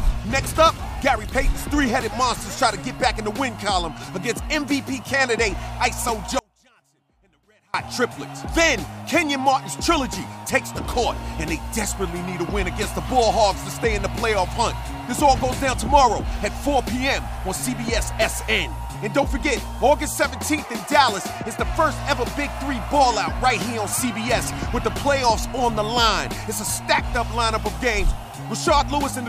Next up, Gary Payton's three-headed monsters try to get back in the win column against MVP candidate ISO Joe Hot Triplets. Then Kenyon Martin's trilogy takes the court, and they desperately need a win against the Ball Hogs to stay in the playoff hunt. This all goes down tomorrow at 4 p.m. on CBS SN. And don't forget, August 17th in Dallas is the first ever Big Three ball out right here on CBS with the playoffs on the line. It's a stacked up lineup of games. Rashard Lewis and the